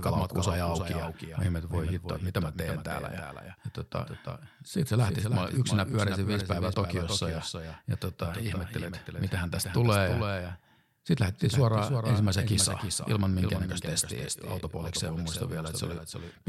hyvät matkalaukkuu sai auki ja mä ihmettelin, voi hittoa, että mitä mä teen täällä ja, ja tota, sitten se lähti, sitten mä yksinä pyörisin viisi päivää Tokiossa ja, ja tota, ihmettelin, että mitähän tästä tulee ja – sitten lähdettiin suoraan ensimmäiseen kisaan ilman minkäännäköistä testiä autopolikseen. Mä muistan vielä, että se oli